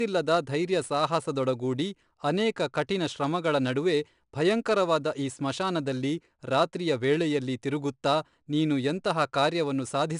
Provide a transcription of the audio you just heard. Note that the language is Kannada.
ಕುಂದಿಲ್ಲದ ಧೈರ್ಯ ಸಾಹಸದೊಡಗೂಡಿ ಅನೇಕ ಕಠಿನ ಶ್ರಮಗಳ ನಡುವೆ ಭಯಂಕರವಾದ ಈ ಸ್ಮಶಾನದಲ್ಲಿ ರಾತ್ರಿಯ ವೇಳೆಯಲ್ಲಿ ತಿರುಗುತ್ತಾ ನೀನು ಎಂತಹ ಕಾರ್ಯವನ್ನು ಸಾಧಿಸ